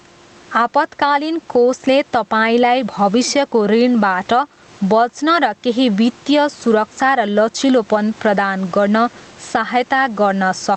आपतकालीन कोषले तपाईँलाई भविष्यको ऋणबाट बच्न र केही वित्तीय सुरक्षा र लचिलोपन प्रदान गर्न सहायता गर्न